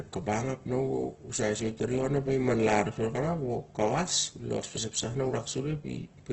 ep kubang, di usai soi tari on ap na i mangler so rak ana, u kawas, los pas ap